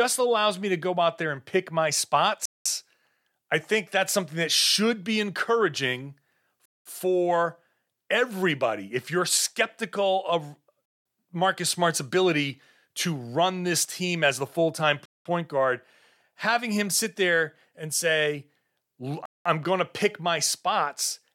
just allows me to go out there and pick my spots, I think that's something that should be encouraging for everybody. If you're skeptical of Marcus Smart's ability to run this team as the full time point guard, having him sit there and say, I'm going to pick my spots